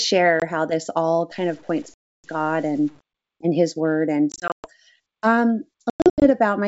share how this all kind of points God and and his word and so um a little bit about my